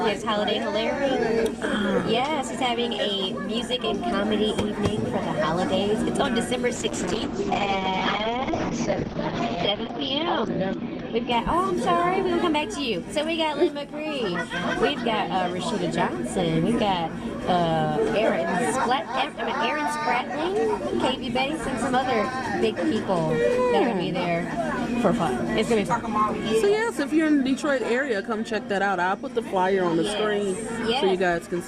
his Holiday hilarity. Ah. Yes, he's having a music and comedy evening for the holidays. It's on December 16th at what? Seven. Seven p.m. I wasn't done. We've got. Oh, I'm sorry. We'll come back to you. So we got Lynn McCree. We've got uh, Rashida Johnson. We've got uh, Aaron Splat. Aaron Spratling, KB Bates, and some other big people that are gonna be there for fun. It's gonna be fun. So yes, if you're in the Detroit area, come check that out. I'll put the flyer on the yes. screen yes. so you guys can see